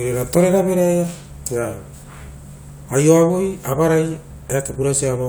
verera ra toreravere voava torerai avarai eake pura sia